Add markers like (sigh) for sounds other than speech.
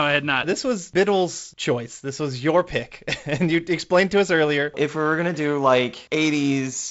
I had not. This was Biddle's choice. This was your pick, (laughs) and you explained to us earlier. If we were gonna do like 80s,